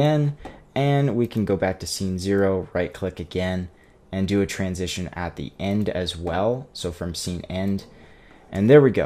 begin. And we can go back to scene zero, right click again and do a transition at the end as well. So from scene end and there we go.